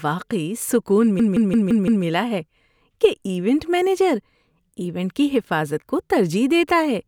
واقعی سکون ملا ہے کہ ایونٹ مینیجر ایونٹ کی حفاظت کو ترجیح دیتا ہے